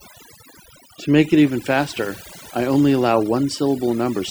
To make it even faster, I only allow one-syllable numbers